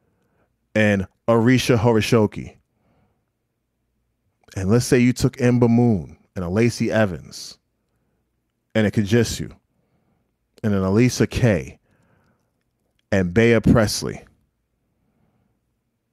and Arisa Hoshiki. And let's say you took Ember Moon and a Lacey Evans and a Kajisu and an Elisa Kay and Bea Priestley